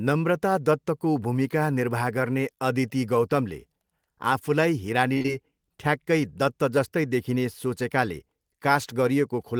नम्रता दत्तको भूमिका निर्वाह गर्ने अदिती गौतमले आफूलाई हिरानीले ठ्याक्कै दत्तजस्तै देखिने सोचेकाले कास्ट गरिएको